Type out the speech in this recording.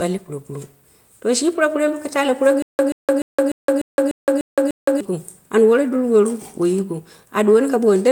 ɓalli, puro puro don shi puro puroi me ka taghli puro gɨn yikiu. ana wore durworu? Woi yikiu a wuwo ka booni